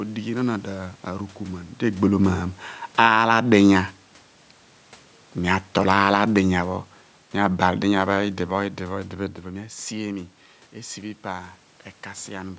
kadighi ihnon olo arukumuan di egbolomaam aal adinya mi atol aal adinya ho idipho idipho idipho tutu mi aki asi esi pho epe me kasi